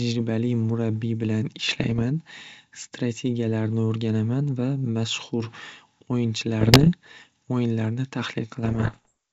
tajribali murabbiy bilan ishlayman strategiyalarni o'rganaman va mashxur o'yinchilarni o'yinlarini tahlil qilaman.